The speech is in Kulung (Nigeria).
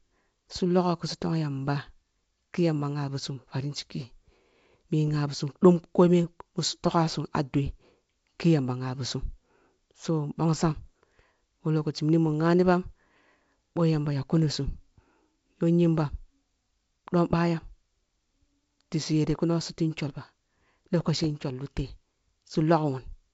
su logho su tong yamba, ki yamba ghabisum farin chiki bi ghabisum dom kome ъi su tonghasum a dua, khi yamba ghabisum, so ngong sam, wo lokachi mini mu ghanibam ъo yamba yak kunisum ko yimbam, bayam ɗisu yere ki su nono su ti’ikyol ba loko chi ikyol luteh, su loghwun